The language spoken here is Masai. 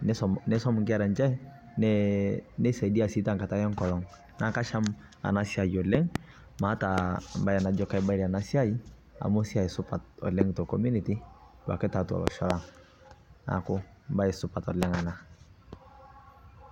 meisomaa nkeraa enche neret sii ninche tankata enkolong